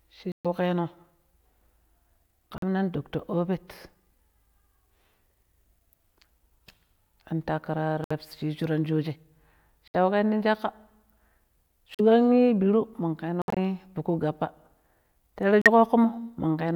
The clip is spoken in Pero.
shi shauƙeno ƙn nong docto Obet an takara ribs shi ishura soje shauƙe no nong caƙƙa shukan biru monƙenoi buku gappa, ti tereshi ƙooƙomo monƙeno